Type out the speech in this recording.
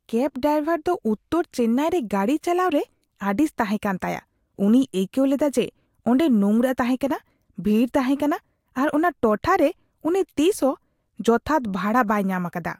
ᱠᱮᱹᱵ driver ᱫᱚ ᱩᱛᱛᱚᱨ ᱪᱮᱱᱱᱟᱭ ᱨᱮ ᱜᱟᱹᱰᱤ ᱪᱟᱞᱟᱣ ᱨᱮ ᱟᱹᱲᱤᱥ ᱛᱟᱦᱮᱸᱠᱟᱱ ᱛᱟᱭᱟ ᱾ ᱩᱱᱤᱭ ᱟᱹᱭᱠᱟᱹᱣ ᱞᱮᱫᱟ ᱡᱮ ᱚᱸᱰᱮ ᱱᱳᱝᱨᱟ ᱛᱟᱦᱮᱸᱠᱟᱱᱟ, ᱵᱷᱤᱲ ᱛᱟᱦᱮᱸᱠᱟᱱᱟ ᱟᱨ ᱚᱱᱟ ᱴᱚᱴᱷᱟ ᱨᱮ ᱩᱱᱤ ᱛᱤᱥᱦᱚᱸ ᱡᱚᱛᱷᱟᱛ ᱵᱷᱟᱲᱟ ᱵᱟᱭ ᱧᱟᱢ ᱟᱠᱟᱫᱟ ᱾